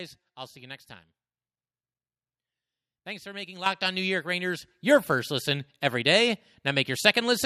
I'll see you next time. Thanks for making Locked On New York Rangers your first listen every day. Now make your second listen